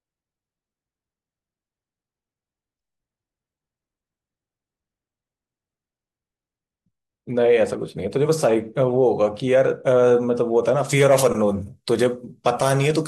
नहीं ऐसा कुछ नहीं है तुझे बस साइक वो होगा कि यार अ, मतलब वो होता है ना फियर ऑफ अननोन तुझे पता नहीं है तू